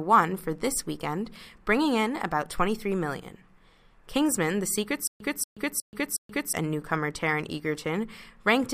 one for this weekend, bringing in about 23 million. Kingsman, The Secret and newcomer Taron Egerton, ranked